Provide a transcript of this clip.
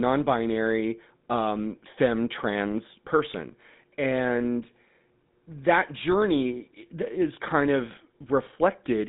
non-binary um, femme trans person, and that journey is kind of reflected